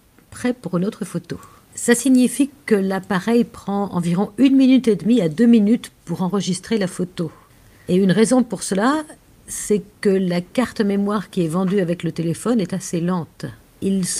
prêt pour une autre photo. Ça signifie que l'appareil prend environ une minute et demie à deux minutes pour enregistrer la photo. Et une raison pour cela, c'est que la carte mémoire qui est vendue avec le téléphone est assez lente. Il